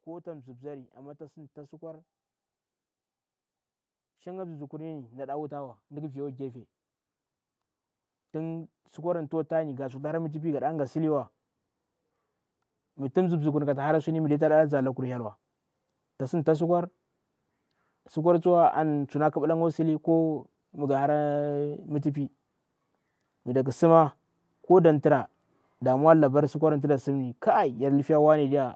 Ko tan nzibnzari ta sin ta sikwar shanga nzub nzuk urnini mda wutawa mdu nkvi au ngefe tin sikwar yin iti to tani nga si hara mu tupi nga dai nga siliwa mutin nzib nzikur ka ta hara suni muta nza lakkur hhyeh wa sikwar tswa an suna nkyelba nga au sili ko mnga hara mu tupi mndaku sima wak nda n tira ndamuwa labar sikwar nati simni kai yar lifiya wane diya